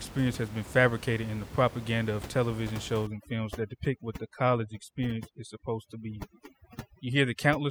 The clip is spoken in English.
experience has been fabricated in the propaganda of television shows and films that depict what the college experience is supposed to be. You hear the countless